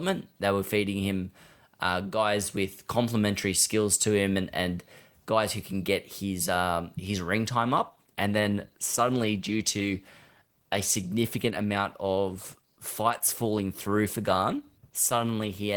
They were feeding him uh, guys with complementary skills to him and and guys who can get his um, his ring time up. And then suddenly, due to a significant amount of fights falling through for Gane. Suddenly he